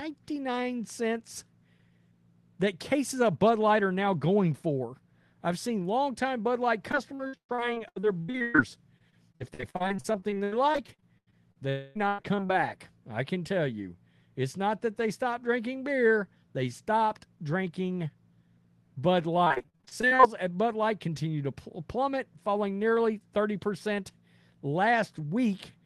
$8.99 that cases of Bud Light are now going for. I've seen longtime Bud Light customers trying other beers. If they find something they like, they not come back. I can tell you. It's not that they stopped drinking beer, they stopped drinking Bud Light. Sales at Bud Light continue to pl- plummet, falling nearly 30% last week.